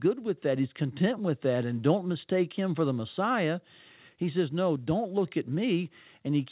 good with that. He's content with that, and don't mistake him for the Messiah. He says, No, don't look at me. And he